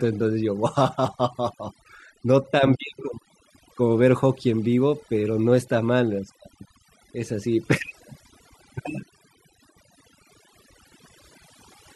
entonces yo, wow, no tan bien como ver hockey en vivo, pero no está mal, o sea, es así.